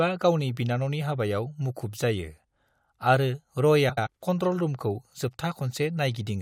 गावनि बिनानावनि हाबायाव मुखुब जायो, आरो रयआ कन्ट्र'ल रुमखौ जोबथा खनसे नायगिदिङो।